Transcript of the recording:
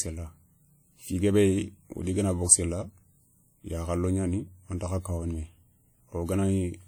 séla. Fi guébé yi wodi gana bogou séla yakhalo gnani wontakha kawana méya. wo gana gni